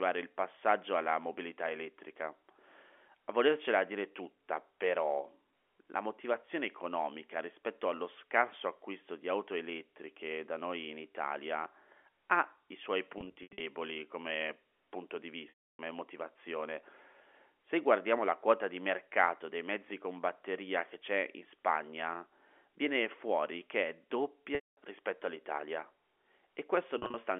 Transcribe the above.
il passaggio alla mobilità elettrica. A volercela dire tutta, però, la motivazione economica rispetto allo scarso acquisto di auto elettriche da noi in Italia ha i suoi punti deboli come punto di vista, come motivazione se guardiamo la quota di mercato dei mezzi con batteria che c'è in Spagna, viene fuori che è doppia rispetto all'Italia. E questo nonostante